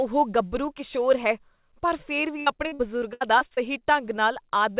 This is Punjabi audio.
ਉਹ ਗੱਭਰੂ ਕਿਸ਼ੋਰ ਹੈ ਪਰ ਫਿਰ ਵੀ ਆਪਣੇ ਬਜ਼ੁਰਗਾਂ ਦਾ ਸਹੀ ਢੰਗ ਨਾਲ ਆਦਰ